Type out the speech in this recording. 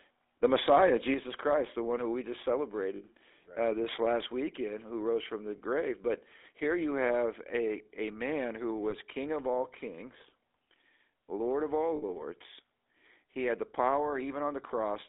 the Messiah Jesus Christ the one who we just celebrated right. uh, this last weekend who rose from the grave. But here you have a, a man who was king of all kings, lord of all lords. He had the power, even on the cross,